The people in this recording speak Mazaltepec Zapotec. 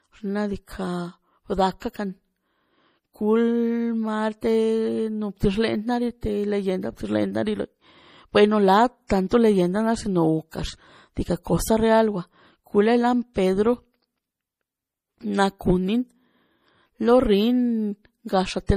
xnaꞌ diikaꞌ daak ka kan jul marte nopti xlenaꞌ de te leyenda xlenaꞌ dete weno lab tanto leyenda lash nowkax diikaꞌ kosa realwa kulelan pedro naꞌ kunin lo riṉ gax